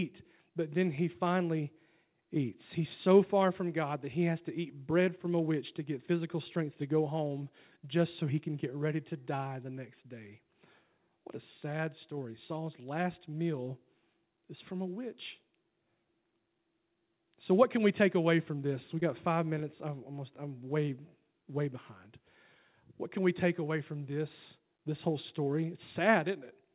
eat. But then he finally eats. He's so far from God that he has to eat bread from a witch to get physical strength to go home just so he can get ready to die the next day. What a sad story. Saul's last meal is from a witch. So, what can we take away from this? We got five minutes. I'm almost, I'm way, way behind. What can we take away from this, this whole story? It's sad, isn't it?